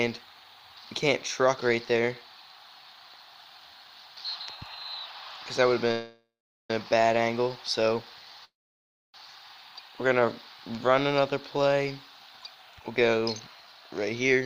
we can't truck right there. Because that would have been a bad angle. So we're going to run another play. We'll go right here.